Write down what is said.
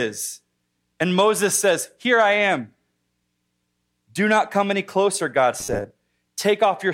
And Moses says, Here I am. Do not come any closer, God said. Take off your